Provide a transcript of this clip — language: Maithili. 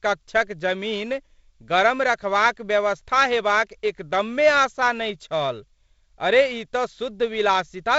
कक्षक जमीन गरम रखबाक व्यवस्था हेबाक एकदमे आशा नहि छल, अरे ई तँ शुद्ध विलासिता